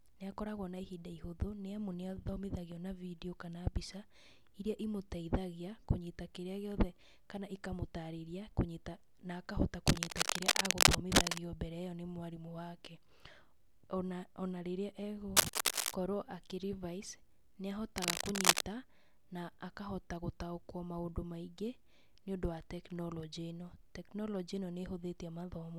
nĩ akoragwo na ihinda ihũthũ nĩ amu nĩ athomithagio na video kana mbica, iria imũteithagia kũnyita kĩrĩa gĩothe kana ikamũtarĩria kũnyita na akahota kũnyita kĩrĩa agũthomithagio mbere ĩyo nĩ mwarimũ wake. Ona rĩrĩa egũkorwo akĩ revise, nĩ ahotaga kũnyita, na akohota gũtaũkwo maũndũ maingĩ, nĩũndũ wa tekinoronjĩ ĩno. Tekinoronjĩ nĩ ĩhũthĩtie mathomo